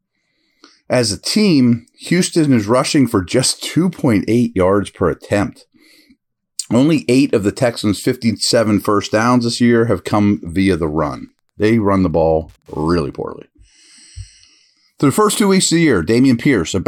As a team, Houston is rushing for just 2.8 yards per attempt. Only eight of the Texans' 57 first downs this year have come via the run. They run the ball really poorly. Through the first two weeks of the year, Dameon Pierce, a